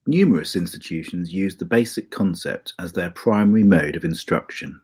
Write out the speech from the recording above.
Numerous institutions use the basic concept as their primary mode of instruction.